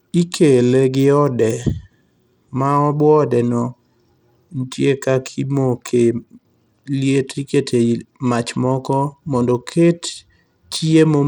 ikele gi ode ma bwo odeno nitie kaka imoke liet, ikete mach moko mondo oket chiemo